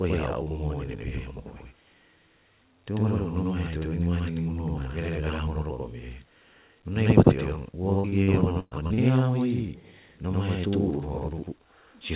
hiya ukung ho moni nopemu'kui. Tiwongori hoko nommai tiwoning ngawah ningii monomo manni miramirahu morokong meng. Noi poti ong woki yewo nawa'ko newamo yii, nommai tu urumo uruku siho